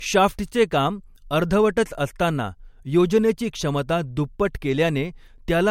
शाफ्टचे काम अर्धवटच असताना योजनेची क्षमता दुपट केल्याने त्याला